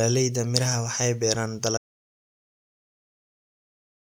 Beeralayda miraha waxay beeraan dalagyo